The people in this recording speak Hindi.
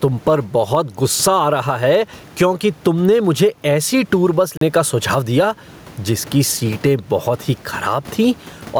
तुम पर बहुत गुस्सा आ रहा है क्योंकि तुमने मुझे ऐसी टूर बस लेने का सुझाव दिया जिसकी सीटें बहुत ही खराब थीं